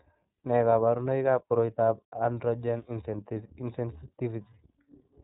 Nee kabarunoikab koroitoab Androgen insensitivity?